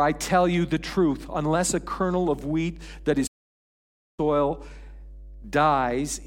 I tell you the truth, unless a kernel of wheat that is soil dies,